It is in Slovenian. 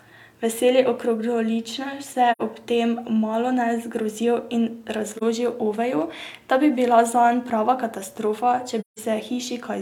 Veseli okrogloličnež se je ob tem malone zgrozil in razložil Oveju, da bi bila zanj prava katastrofa, če se hiši kaj